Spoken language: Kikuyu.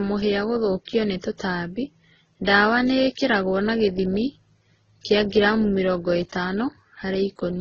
mũhĩa gũthũkĩo nĩ tũtambĩ, dawa nĩĩkĩragũo na gĩthĩmĩ kĩa gramũ mĩrongo ĩtano harĩ ĩkũnĩa